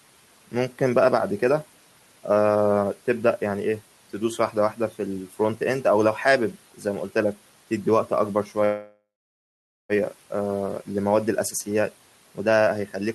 ممكن بقى بعد كده آه تبدأ يعني ايه تدوس واحدة واحدة في الفرونت اند او لو حابب زي ما قلت لك تدي وقت اكبر شوية آه لمواد الاساسيات وده هيخليك